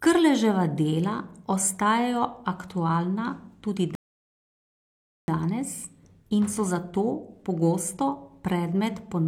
Krleževa dela ostajajo aktualna tudi danes in so zato pogosto predmet